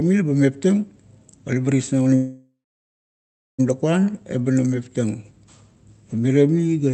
mi leba meptang, pa leba tiesnang onim lakuan, eba nomeptang. Mirie mi